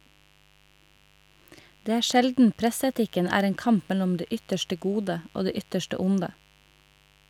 Det er sjelden presseetikken er en kamp mellom det ytterste gode og det ytterste onde.